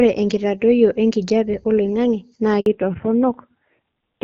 ore enkitadoyio enkijape oloingangi naa ketoronok